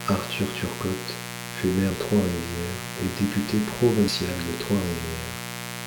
Arthur Turcotte fut maire de Trois-Rivières et député provincial de Trois-Rivières.